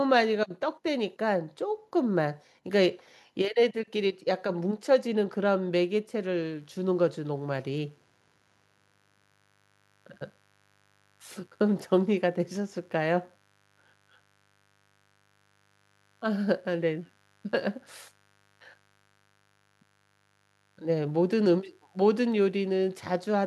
많이 가면 떡되니까 조금만. 그러니까 얘네들끼리 약간 뭉쳐지는 그런 매개체를 주는 거죠, 녹말이. 그럼 정리가 되셨을까요? 아, 네. 네, 모든 음 모든 요리는 자주